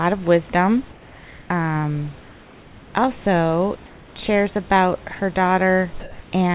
lot of wisdom. Um, also, shares about her daughter